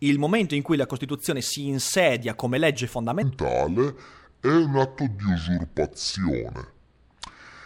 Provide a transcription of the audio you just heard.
il momento in cui la Costituzione si insedia come legge fondamentale è un atto di usurpazione.